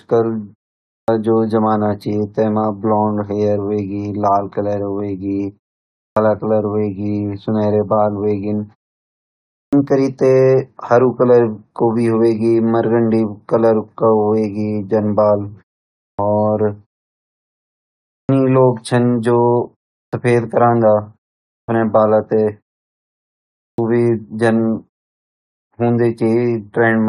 आजकल जु जमाना छु तै म ब्लांड हेयर होएगी लाल कलर होएगी काला कलर होएगी सुनहरा बाल होएगी तन करी तै हरू कलर कु भी होएगी बरगंडी कलर का होएगी जन बाल और तनी लोग छन जो सफेद करांदा अपने बाल तैं सु वे जन होंद ही छ टेंªड